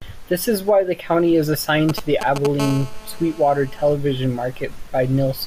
This is why the county is assigned to the Abilene-Sweetwater television market by Nielsen.